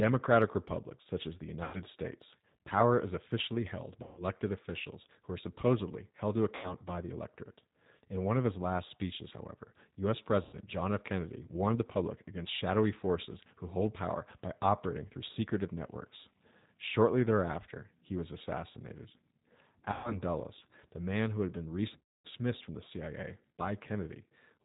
democratic republics such as the United States, power is officially held by elected officials who are supposedly held to account by the electorate. In one of his last speeches, however, U.S. President John F. Kennedy warned the public against shadowy forces who hold power by operating through secretive networks. Shortly thereafter, he was assassinated. Allen Dulles, the man who had been recently dismissed from the CIA by Kennedy,